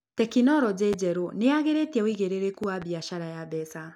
Tekinoronjĩ njerũ nĩyagĩrĩtie uigĩrĩrĩku wa biacara ya mbeca.